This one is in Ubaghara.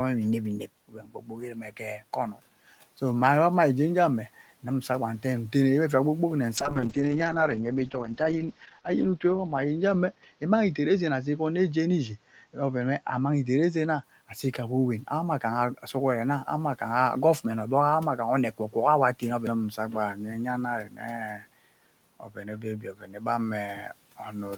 odome-we inep-inep, oven gbokpok irume ke-onot. So maiwan-me njeugame, nnume usa-gba ntene nne eafia kpo-kpok nne-tene nnume saa nyee, enya nari nnye-be itugi nte anyeni anyeni ituu awane anyeni jamme, emangha etere zean aah see ke-ono-we jeni ishii, meah oven weah amang edari zean-na aah-sea ke-akawowen. Awo-me aghaha sughuren owo-wen, owo-me gobernment ogbogha awo-me aghaha ono eah kwoo-kwoo nnume saa ghaha enye enya-ano ari nnee ovon obie-obie oven eghan me ono